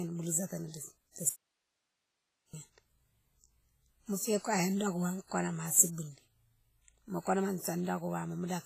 mo lousatini di sihine. Mo fé kaye an doke mo kouname ma soubouni. mo kouname son an dokou wama mo loka